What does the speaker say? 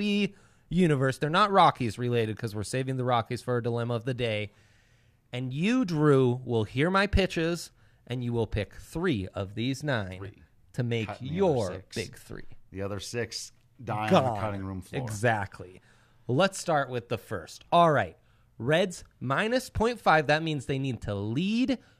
universe. They're not Rockies related because we're saving the Rockies for a dilemma of the day. And you, Drew, will hear my pitches and you will pick three of these nine three. to make your big three. The other six die Gone. on the cutting room floor. Exactly. Let's start with the first. All right. Reds minus 0.5. That means they need to lead